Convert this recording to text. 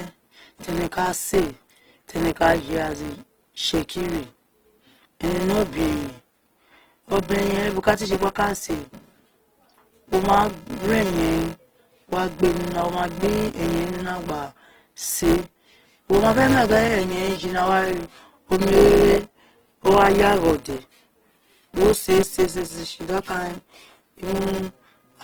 ti ene ka sé ti ẹnẹ ka jẹ as in itṣekiri ene ne ọbẹ-eyẹn obẹ-ẹyẹn bo kọ a té sé gba ka séè wo ma ra ẹyẹn wé gba gbé è ni una wo ma gbé ẹyẹn wé ni una gba séè wo ma fe ma gin ẹyẹn wé jina wo ma ríì omi wé wa yi agho dẹ wo sé sé sisi that kind